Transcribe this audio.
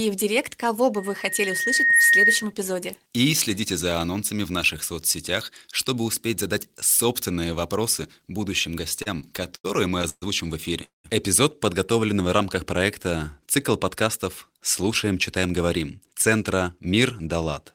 в директ, кого бы вы хотели услышать в следующем эпизоде. И следите за анонсами в наших соцсетях, чтобы успеть задать собственные вопросы будущим гостям, которые мы озвучим в эфире. Эпизод подготовлен в рамках проекта «Цикл подкастов «Слушаем, читаем, говорим» Центра «Мир Далат»